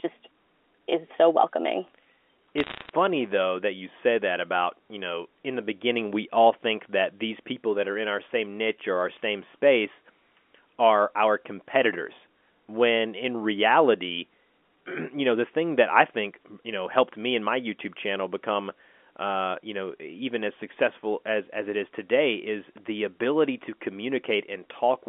just is so welcoming. It's funny though that you say that about, you know, in the beginning we all think that these people that are in our same niche or our same space are our competitors when in reality you know the thing that I think, you know, helped me and my YouTube channel become uh, you know, even as successful as as it is today, is the ability to communicate and talk